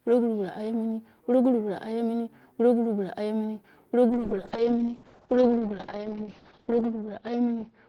proguru bila aye muri proguru bila aye mini proguru bila aye mini, proguru bila aye mini proguru